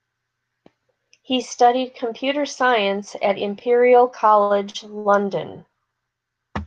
He studied computer science at Imperial College London.